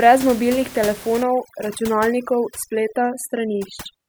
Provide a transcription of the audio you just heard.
Brez mobilnih telefonov, računalnikov, spleta, stranišč.